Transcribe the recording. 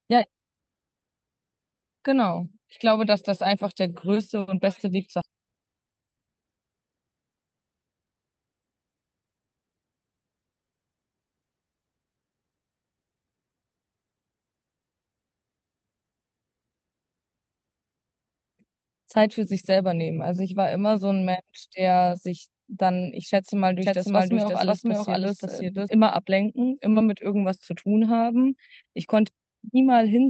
ja, genau. Ich glaube, dass das einfach der größte und beste Weg zur Zeit für sich selber nehmen. Also ich war immer so ein Mensch, der sich dann, ich schätze mal, durch das, was mir auch alles passiert ist, äh, immer ablenken, immer mit irgendwas zu tun haben. Ich konnte nie mal